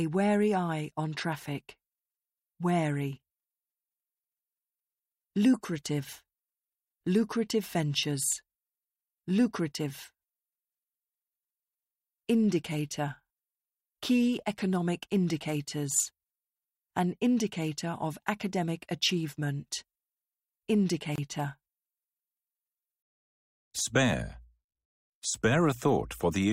a wary eye on traffic. Wary. Lucrative. Lucrative ventures. Lucrative. Indicator. Key economic indicators. An indicator of academic achievement. Indicator. Spare. Spare a thought for the